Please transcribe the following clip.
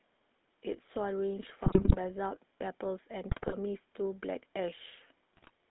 its soils range from basalt pebbles and pumice to black ash